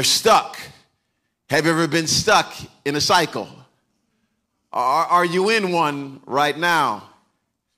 stuck. Have you ever been stuck in a cycle? Are, are you in one right now?